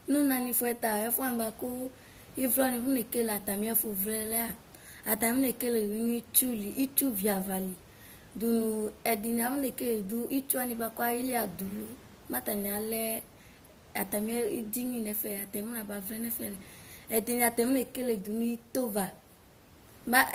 Nʋnɔ nanɩfʋɛ ɛta ɛfʋ wanɩ bʋakʋ ɩvlɔ anɩ afɔ nekele atamɩ ɛfʋvlɛ lɛa atami akɔ nekele nʋ ɩtsʋlɩ li itsʋvɩ ava li dʋnʋ ɛdɩnɩ afɔ nekele dʋ itsʋ wanɩ kʋ ayɩlɩ adʋlʋ mɛ atanɩ alɛ atamɩ ɛdɩnɩ nɛfa atanɩ afɔnaba ʋk nɛfɛ ɛdinɩ atanɩ akɔnekele dʋnʋ itʋ ava mɛ